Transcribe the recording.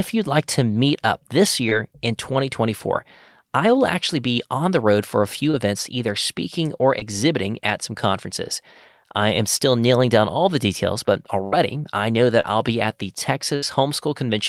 you'd like to meet up this year in 2024, I will actually be on the road for a few events, either speaking or exhibiting at some conferences. I am still nailing down all the details, but already I know that I'll be at the Texas Homeschool Convention